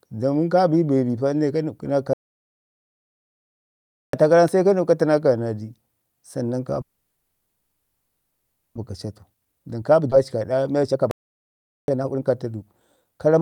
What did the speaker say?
Don ka bi be bi pa ənde ka nəpku naa kaanaadi ta gara nən seka nəɗku naa kaanaadi sannan kabi ka ci atu. Donka bə baka ci kaɗawe miya ci aka aa dlamu naa hakwu nən ka ta du. ka ramu